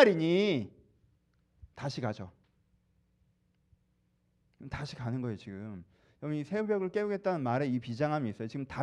행하리니 다시 가죠. 다시 가는 거예요, 지금. 여러분 이 새벽을 깨우겠다는 말에 이 비장함이 있어요. 지금 다시